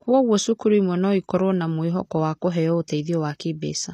Kwoguo cukuru imwe no ikorũo na mwĩhoko wa kũheo ũteithio wa kĩĩmbeca.